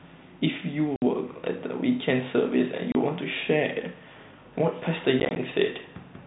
if you were at the weekend service and you want to share what pastor yang said